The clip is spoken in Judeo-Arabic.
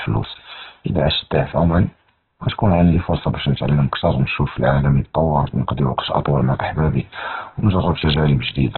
בַּפֻלוּס, אִלַא עִשְת דֻעְף עֻמְרִי גַּתְקוּן עַנְדִי פְרְסַה בַּאש נִתְעַלַּם כִּתַּר וְנִשּוּף הַעָלַם יִתְתַפַּוּר, נִקְדַּר נִפְצִּי ווַקְת אַטְוַל מַעַ אַחְבָּאִי וְנִגְרֵב תַּגְּרִיב גְּדִידָה,